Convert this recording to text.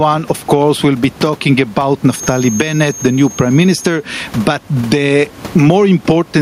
of course, will be talking about Naftali Bennett, the new prime minister, but the more important